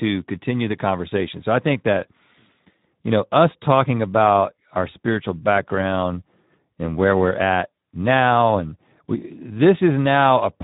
to continue the conversation. So I think that you know us talking about our spiritual background and where we're at now and we this is now a